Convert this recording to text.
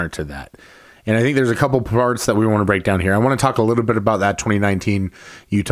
to that. And I think there's a couple parts that we want to break down here. I want to talk a little bit about that 2019 Utah